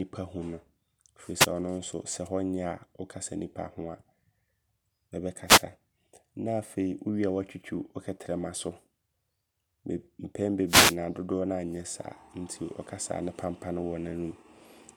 nipa hu no. Firi ɔno nso sɛ hɔ nyɛ a wokasa nipa ho a bɛ bɛkasa. Na afei wo wie a watwitwi wo kɛtrɛma so. Mpɛn bebree naa dodoɔ naa nyɛ saa nti wokasa a ɔkasa a ne panpane wɔ n'anum.